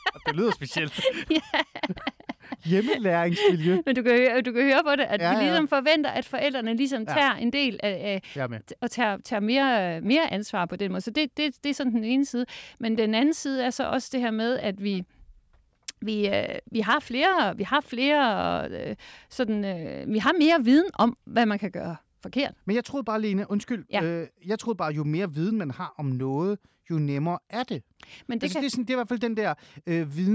det lyder specielt. ja hjemmelæringsmiljø. Men du kan, høre, du kan høre på det, at ja, ja. vi ligesom forventer, at forældrene ligesom ja. tager en del af, af og tager, tager mere, mere ansvar på den måde. Så det, det, det er sådan den ene side. Men den anden side er så også det her med, at vi vi, øh, vi har flere, vi har flere, øh, sådan, øh, vi har mere viden om, hvad man kan gøre forkert. Men jeg troede bare, Lene, undskyld, ja. øh, jeg troede bare, jo mere viden man har om noget, jo nemmere er det. Men det, altså, kan... det, er sådan, det er i hvert fald den der øh,